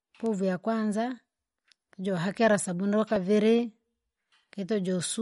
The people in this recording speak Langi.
povu yakwanza, pojohakera sabuni ndokaviri, kitu josuza